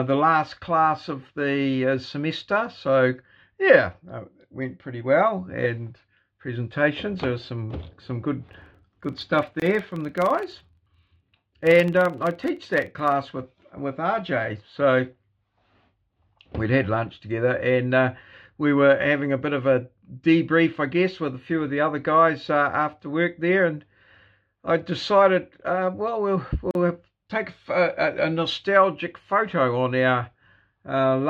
the last class of the uh, semester. So, yeah, it uh, went pretty well. And presentations, there was some, some good, good stuff there from the guys. And um, I teach that class with, with Ajay. So, we'd had lunch together and uh, we were having a bit of a debrief, I guess, with a few of the other guys uh, after work there. And I decided, uh, well, well, we'll take a, a, nostalgic photo on our uh,